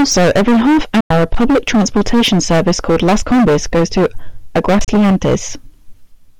Also every half hour a public transportation service called Las Combis go to Aguascalientes.